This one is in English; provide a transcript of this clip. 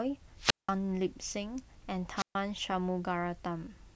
Tan Lip Seng and Tharman Shanmugaratnam